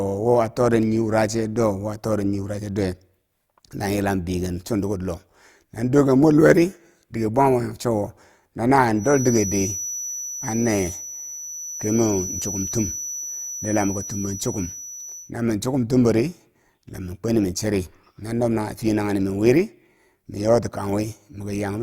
wo a tore nyi wura che do wo a tore nyi wura che dowe na yilan beghen chondugur lo nduke mor luweri, dike bwaghu weu chowo no nawiyeu deldiger di anneye ke moo in choku tum, dila meki tumbo chokum namine chokumtumbo ri laman kweni min cheri no nod nangen fiye nanghene me wiri meyo tikang we meki yang